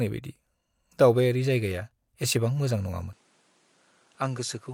बुंनायबादि दावबायारि जायगाया एसेबां मोजां नङामोन, आं गोसोखौ